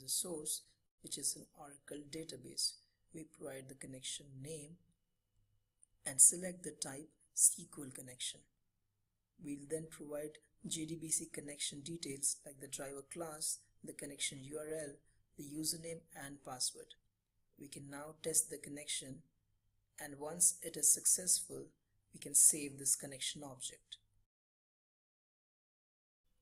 the source, which is an Oracle database. We provide the connection name and select the type SQL connection. We'll then provide JDBC connection details like the driver class, the connection URL, the username and password. We can now test the connection and once it is successful, we can save this connection object.